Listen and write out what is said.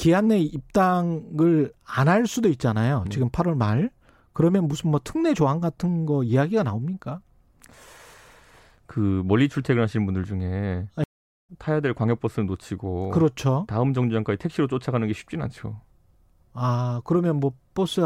기한 내 입당을 안 할 수도 있잖아요. 네. 지금 8월 말. 그러면 무슨 뭐 특례 조항 같은 거 이야기가 나옵니까? 그 멀리 출퇴근하시는 분들 중에 타야 될 광역버스를 놓치고 그렇죠. 다음 정류장까지 택시로 쫓아가는 게 쉽진 않죠. 아, 그러면 뭐 버스